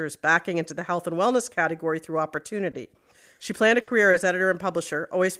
backing into the health and wellness category through opportunity. She planned a career as editor and publisher, always